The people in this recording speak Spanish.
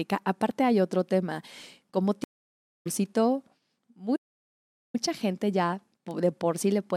rica. Aparte hay otro tema, como tiene olorcito muy mucha gente ya de por sí le puede